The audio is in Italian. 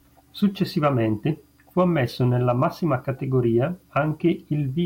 Successivamente fu ammesso nella massima categoria anche il